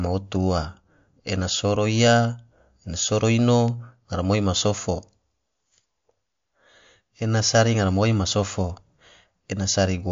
otu ua, ena soro iya soro ino sari ngaramoi ma sofo ena sari